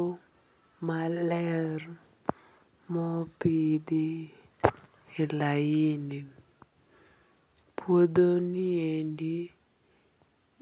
maler mopidhi e laini, puodhoniendi